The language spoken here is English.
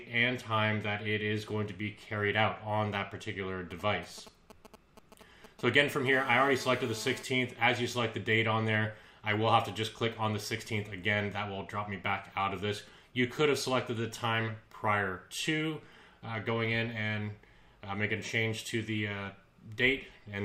and time that it is going to be carried out on that particular device. So again, from here, I already selected the 16th. As you select the date on there, I will have to just click on the 16th again. That will drop me back out of this. You could have selected the time prior to uh, going in and uh, making a change to the uh, date and